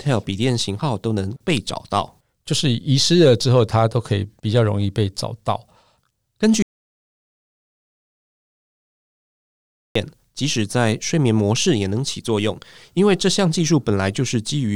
Intel 笔电型号都能被找到，就是遗失了之后，它都可以比较容易被找到。根据电。即使在睡眠模式也能起作用，因为这项技术本来就是基于